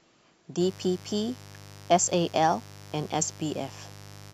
D P P S A L and S B F